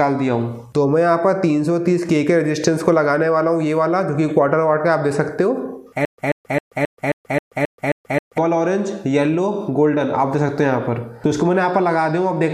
दिया हूँ तो मैं यहाँ पर 330 के के रेजिस्टेंस को लगाने वाला हूँ ये वाला जो कि क्वार्टर वाट का आप देख सकते हो N double orange yellow golden आप दे सकते हो यहाँ पर तो इसको मैंने यहाँ पर लगा हूँ आप देख